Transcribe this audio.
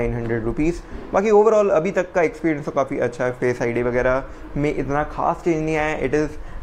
nine hundred rupees बाकी overall अभी तक का एक्सपीरियंस तो काफ़ी अच्छा है फेस आईडी वगैरह में इतना खास चेंज नहीं आया इट इज़